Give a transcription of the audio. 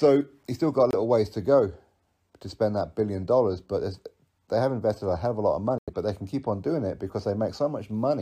So he's still got a little ways to go to spend that billion dollars, but there's they have invested a hell of a lot of money, but they can keep on doing it because they make so much money